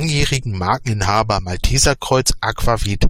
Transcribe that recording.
langjährigen Markeninhaber Malteserkreuz Aquavit